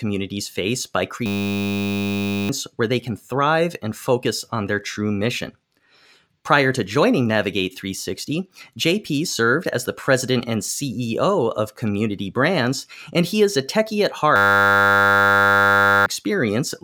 communities face by creating where they can thrive and focus on their true mission. Prior to joining Navigate 360, JP served as the president and CEO of Community Brands, and he is a techie at heart experience